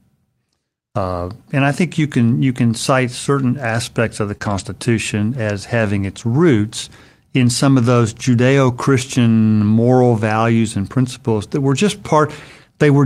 Uh, and I think you can you can cite certain aspects of the Constitution as having its roots in some of those Judeo-Christian moral values and principles that were just part they were